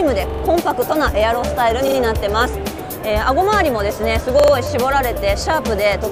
ムでコンパクトなエアロスタイルになってますえー、顎周りもですねすごい絞られてシャープでとっ